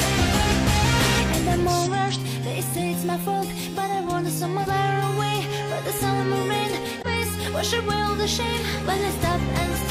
flare away but the summer rain face, wash away all the shame When I stop and